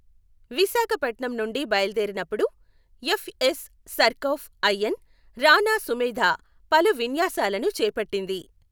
విశాఖపట్నం నుండి బయలుదేరి నప్పుడు, FS Surcouf IN Rana Sumedha పలు విన్యాసాలను చేపట్టింది.